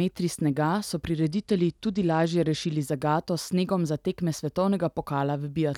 metri snega so prireditelji tudi lažje rešili zagato s snegom za tekme svetovnega pokala v